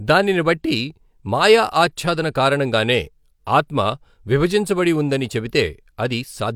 దానినిబట్టి మాయ ఆఛ్ఛాదన కారణంగానే ఆత్మ విభజించబడి వుందని చెబితే అది